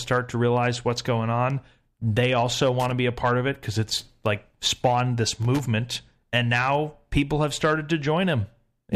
start to realize what's going on. They also want to be a part of it because it's like spawned this movement, and now people have started to join him,